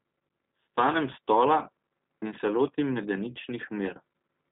Vstanem s stola in se lotim medeničnih mer.